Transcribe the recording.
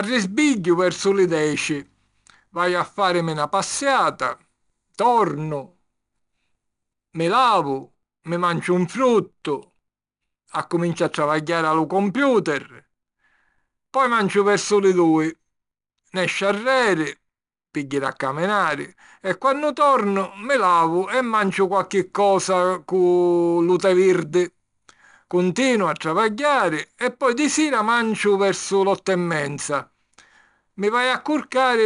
M'arrisbigghiu versu li deci, vaju a fàrimi na passiata, tornu, mi lavu, mi manciu un fruttu, accuminciu a travagghiari a lu compiùteri, poi manciu versu li dui, nesciu arreri pi jiri a caminari e quannu tornu mi lavu e manciu qualchi cosa cu lu te virdi. Cuntinu a travagghiari e poi di sira manciu versu l'ottu e menza. Mi vaju a curcari